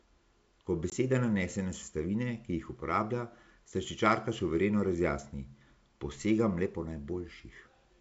Ko beseda nanese na sestavine, ki jih uporablja, slaščičarka suvereno razjasni: "Posegam le po najboljših.